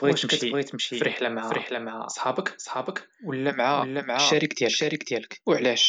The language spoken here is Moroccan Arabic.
واش كتبغي تمشي فرحلة مع صحابك ولا مع الشريك ديالك؟